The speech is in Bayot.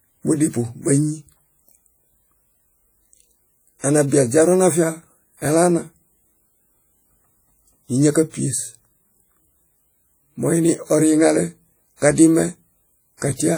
budipu báñii. Anabia źaro nafia, elana, ña- kápies. Boini oriŋale kadime, katia,